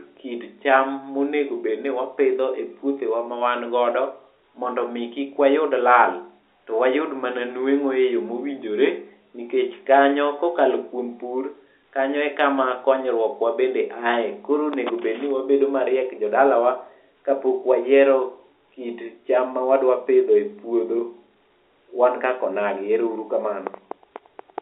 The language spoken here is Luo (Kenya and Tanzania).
kit cham monego bed ni wapitho e puothewa ma wan godo, mondo omi kik wayud lal to wayud mana nweng'o e yo mowinjore nikech kanyo, kokalo kuom pur, kanyo e kama konyruok wa bende aye. Koro onego bed ni wabende wabedo mariek jodalawa kapok wayiero kit cham ma wadwa pidho e puothewa kaka onagi. Ero uru kamano.